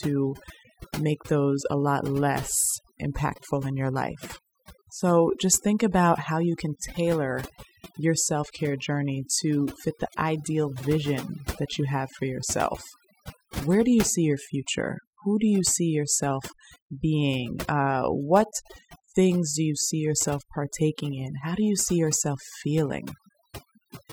to make those a lot less impactful in your life. So just think about how you can tailor your self care journey to fit the ideal vision that you have for yourself. Where do you see your future? Who do you see yourself being? Uh, what things do you see yourself partaking in? How do you see yourself feeling?